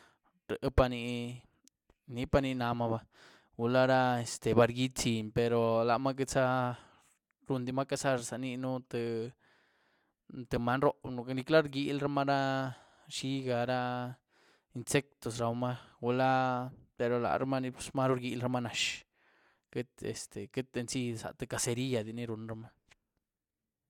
Rïepa ní, nipaní namaba, gula ra badrgyied bziny pero lamaa queitza rundima cazar zanino tïé tïé many ró nicla rgyielramaa xiga rah insectos raumaa, gulaa perlaramaa marú rgyielramaa ra nazh queity queity enzi tïé cazeria ni runramaa.